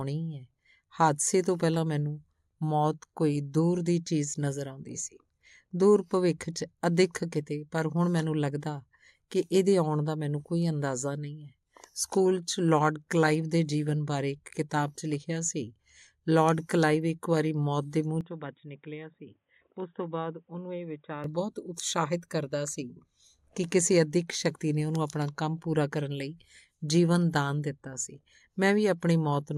ਆਉਣੀ ਹੈ ਹਾਦਸੇ ਤੋਂ ਪਹਿਲਾਂ ਮੈਨੂੰ ਮੌਤ ਕੋਈ ਦੂਰ ਦੀ ਚੀਜ਼ ਨਜ਼ਰ ਆਉਂਦੀ ਸੀ ਦੂਰ ਭਵਿੱਖ 'ਚ ਅਦਿੱਖ ਕਿਤੇ ਪਰ ਹੁਣ ਮੈਨੂੰ ਲੱਗਦਾ ਕਿ ਇਹਦੇ ਆਉਣ ਦਾ ਮੈਨੂੰ ਕੋਈ ਅੰਦਾਜ਼ਾ ਨਹੀਂ ਹੈ ਸਕੂਲ 'ਚ ਲਾਰਡ ਕਲਾਈਵ ਦੇ ਜੀਵਨ ਬਾਰੇ ਇੱਕ ਕਿਤਾਬ 'ਚ ਲਿਖਿਆ ਸੀ ਲਾਰਡ ਕਲਾਈਵ ਇੱਕ ਵਾਰੀ ਮੌਤ ਦੇ ਮੂੰਹ ਚੋਂ ਬਚ ਨਿਕਲਿਆ ਸੀ ਉਸ ਤੋਂ ਬਾਅਦ ਉਹਨੂੰ ਇਹ ਵਿਚਾਰ ਬਹੁਤ ਉਤਸ਼ਾਹਿਤ ਕਰਦਾ ਸੀ ਕਿ ਕਿਸੇ ਅਧਿਕ ਸ਼ਕਤੀ ਨੇ ਉਹਨੂੰ ਆਪਣਾ ਕੰਮ ਪੂਰਾ ਕਰਨ ਲਈ ਜੀਵਨ ਦਾਨ ਦਿੱਤਾ ਸੀ ਮੈਂ ਵੀ ਆਪਣੀ ਮੌਤ